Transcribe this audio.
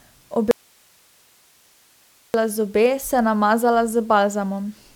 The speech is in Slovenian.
Obrisala zobe, se namazala z balzamom.